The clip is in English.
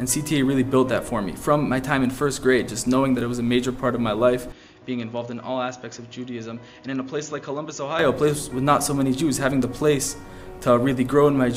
And CTA really built that for me from my time in first grade, just knowing that it was a major part of my life, being involved in all aspects of Judaism, and in a place like Columbus, Ohio, a place with not so many Jews, having the place to really grow in my